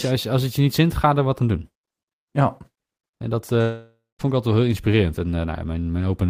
als, als het je niet zint, ga er wat aan doen. Ja. En dat, eh, vond ik altijd wel heel inspirerend. En nou, mijn, mijn open,